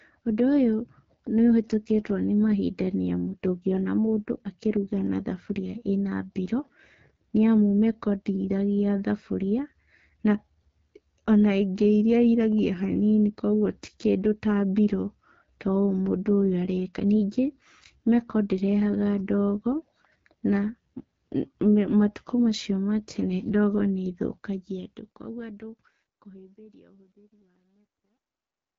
Ũndũ ũyũ nĩ ũhĩtũkĩtwo nĩ mahinda nĩamu, ndũngĩona mũndũ akĩruga na thaburia ĩna mbiro, nĩamu meko ndĩiragia thaburia na ona ĩngĩiria ĩiragia hanini kuouo ti kĩndũ ta mbiro ta ũũ mũndũ ũyũ areka. Ningĩ, meko ndĩrehaga ndogo na matukũ macio ma tene ndogo nĩĩthũkagia andũ, kuoguo andũ kũhĩmbĩria ũhũthĩri wa meko